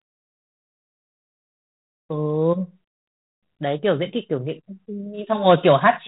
ừ đấy kiểu diễn kịch kiểu nịnh công ty xong rồi kiểu hát